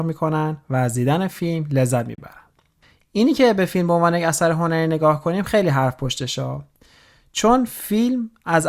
میکنن و از دیدن فیلم لذت میبرن اینی که به فیلم به عنوان یک اثر هنری نگاه کنیم خیلی حرف پشتشا چون فیلم از